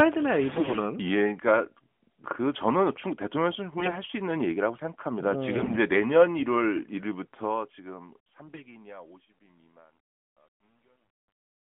봐야 되나요, 이 부분은? 예, 그러니까 그 저는 충, 대통령 충분히 할수 있는 얘기라고 생각합니다. 음. 지금 이제 내년 1월 1일부터 지금 300이냐 50인 미만 어, 중견 중소